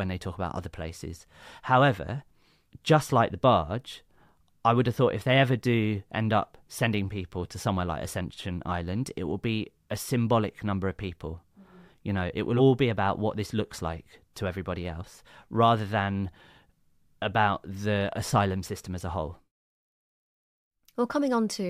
when they talk about other places. However, just like the barge, I would have thought if they ever do end up sending people to somewhere like Ascension Island, it will be a symbolic number of people. You know, it will all be about what this looks like to everybody else rather than about the asylum system as a whole. Well, coming on